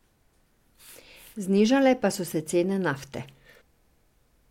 Znižale pa so se cene nafte.